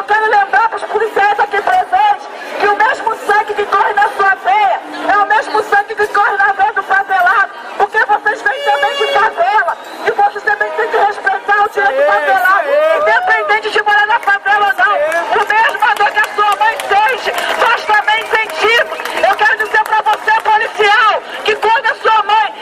quero lembrar que os policiais aqui